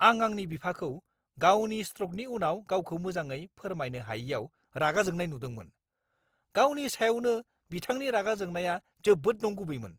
आं आंनि बिफाखौ गावनि स्ट्रकनि उनाव गावखौ मोजाङै फोरमायनो हायैआव रागा जोंनाय नुदोंमोन। गावनि सायावनो बिथांनि रागा जोंनाया जोबोद नंगुबैमोन।